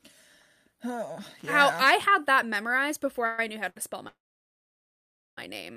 Oh, yeah. How I had that memorized before I knew how to spell my name.